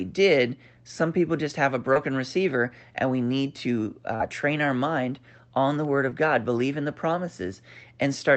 did. Some people just have a broken receiver, and we need to uh, train our mind on the Word of God, believe in the promises, and start